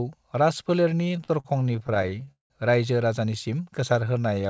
राजफोलेरनि दरखंनिफ्राइ राइजो-राजानिसिम गोसारहोनायाव